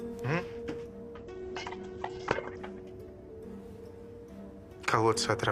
М? Колодцы